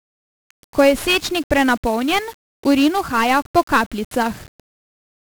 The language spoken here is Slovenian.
Ko je sečnik prenapolnjen, urin uhaja po kapljicah.